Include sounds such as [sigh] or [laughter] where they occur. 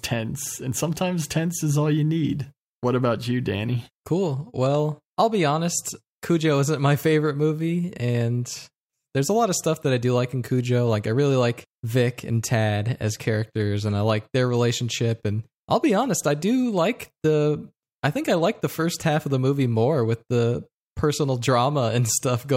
tense. And sometimes tense is all you need. What about you, Danny? Cool. Well, I'll be honest. Cujo isn't my favorite movie, and there's a lot of stuff that I do like in Cujo. Like I really like Vic and Tad as characters, and I like their relationship. And I'll be honest, I do like the. I think I like the first half of the movie more with the personal drama and [laughs] stuff